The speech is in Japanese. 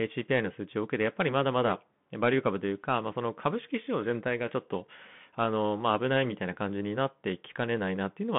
CPI の数値を受けて、やっぱりまだまだバリュー株というか、まあ、その株式市場全体がちょっと、あの、まあ、危ないみたいな感じになってきかねないなっていうの